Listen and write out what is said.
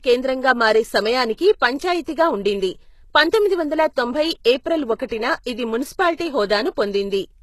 కేంద్రంగా మారే సమయానికి పంచాయతీగా ఉండింది, పంతొమ్మిది వందల తొంభై ఏప్రిల్ ఒకటిన ఇది మున్సిపాలిటీ హోదాను పొందింది.